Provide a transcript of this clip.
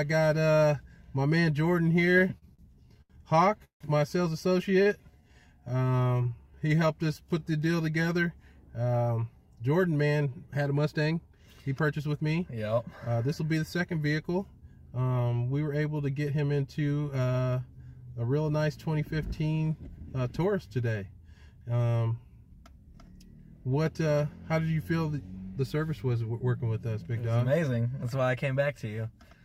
got uh, my man Jordan here, Hawk, my sales associate. Um, he helped us put the deal together. Um, Jordan, man, had a Mustang he purchased with me. Yep. Uh, this will be the second vehicle. Um, we were able to get him into uh, a real nice 2015 uh, Taurus today. Um, what? Uh, how did you feel the service was working with us, Big Dog. Amazing. That's why I came back to you.